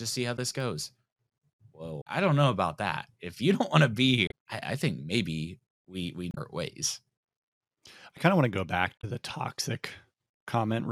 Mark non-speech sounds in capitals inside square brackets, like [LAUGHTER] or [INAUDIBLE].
just see how this goes. Well, I don't know about that. If you [LAUGHS] don't want to be here, I, I think maybe we we part ways. I kind of want to go back the toxic comment